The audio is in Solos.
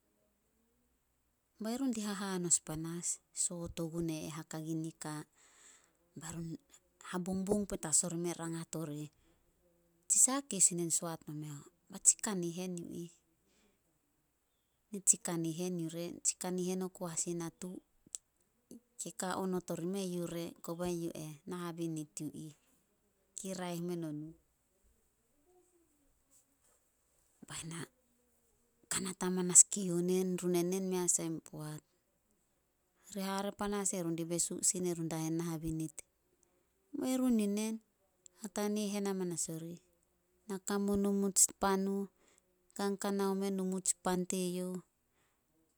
Bae run di hahanos panas. Soot ogun e eh, haka gun nika, bae run habungbung petas ori meh run rangat orih, "Tsi sah keis yu nen soat nomeo." "Ba tsi kanihen yu ih. Nitsi kanihen yu re, nitsi kanihen oku as i natu ke ka o not orimeh, yu re koba yu eh, na habinit yu ih ke raeh meno nuh." Bae na kanat hamanas ge youh enen, run enen mei asah in poat. Ri hare panas erun di besu sin na habinit. Be run yu nen, hatania hen amanas orih. Naka numun tsi pan nuh, kanka na meh numun tsi pan teyouh,